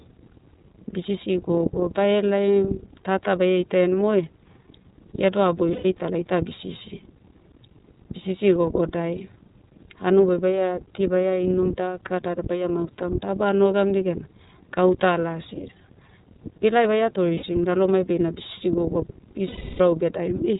Bisisi gogo bahelaim, tata baia ita henim oe, ia doa boiria aitala aita bisisi. Bisisi gogo dae. Hanoboi baia- ti baia inum daka da baia mautam. Daba anogam negena, gauta lasi da. Pilai baia toreisim lalomai beina bisisi gogo, bisisi rau bedaem ei,